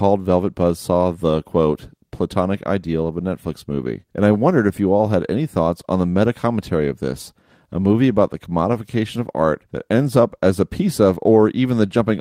called Velvet Buzzsaw the, quote, platonic ideal of a Netflix movie. And I wondered if you all had any thoughts on the meta commentary of this, a movie about the commodification of art that ends up as a piece of, or even the jumping